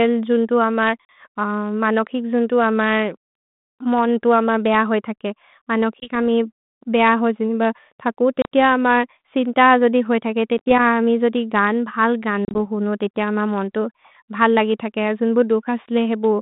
जुन्तो, अम मनोकिक् जुन्तो, अम मोन्तु अम बेअ होइ थके। मनोकिक् अमि बेअ होजिनि ब थकु, ते ते अम सिन्त जोदि होइ थके। ते ते अमि जोदि गान् भल् गान्बो हुनो, ते ते अम मोन्तु भल् लगि थके। अजुन्बु दुखस् लेहेबु,